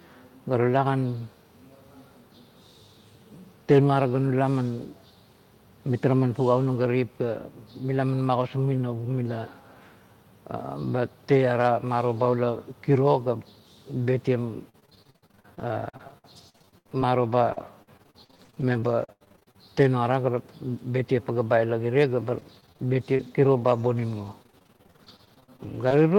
ga tulakan tenuara ga nala man, mitara man fugaunung ga teip ga mila man magosarming navup mila, ba maro ba meba tenuara ga betieng paga pa ila kire, ga ba kuo ba bonim nao gare tiro